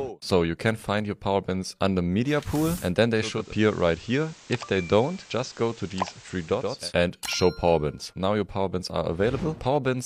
So you can find your power bins under media pool and then they should appear right here. If they don't, just go to these three dots and show power bins. Now your power bins are available. Power bins